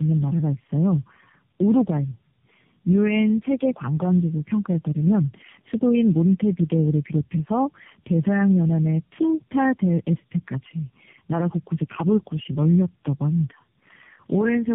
나라가 있어요. 우루과이. 유엔 세계 관광기구 평가에 따르면 수도인 몬테비데오를 비롯해서 대서양 연안의 푼타 델 에스테까지 나라 곳곳에 가볼 곳이 널렸다고 합니다. 오랜 세월